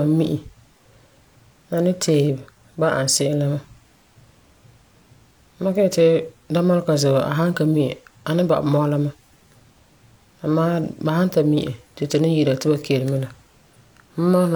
mi'e La ni tee ba ani se'em la mɛ. Makɛ yeti damɔlega n ze wa a san ka mi'e a ni ba'am mɔla mɛ. Amaa ba san ta mi'e ti tu ni yi'ira ti ba kele mɛ la, mumɔlesum